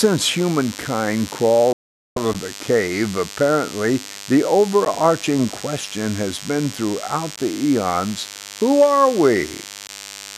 since humankind crawled of the cave, apparently the overarching question has been throughout the eons who are we?